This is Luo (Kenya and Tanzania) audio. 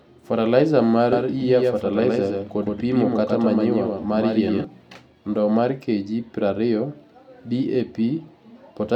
Fertilizer mar Year Fertilizer kod pimo kata Manure mar yien( ndoo mar KG prariyo) DAP(g)